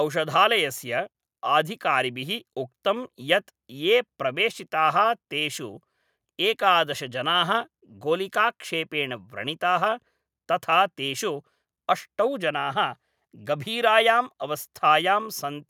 अधिकारिभिः उक्तं यत् ये प्रवेशिताः तेषु एकादश जनाः गोलिकाक्षेपेण व्रणिताः, तथा तेषु अष्टौ जनाः गभीरायां अवस्थायां सन्ति